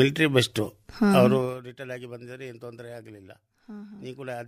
military best ಅವರು retired ಆಗಿ ಬಂದಿದ್ದಾರೆ ಏನು ತೊಂದರೆ ಆಗಲಿಲ್ಲ ನೀವು ಕೂಡ